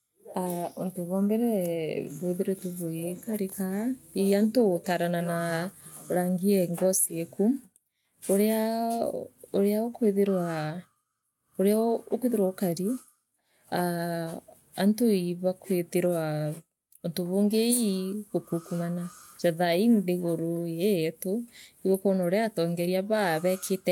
Aah, untu bwa mbere bwithiritwe bwi karikaa. ii antu ukarana na rangi e ngosi yeeku, urea ukwithirwa ukaru, aah antu ibakwuthirwa. Untu bungi ii gukuunkumana ja thaii nthiguru ii yeetu, ibukwona urea atungeria beokite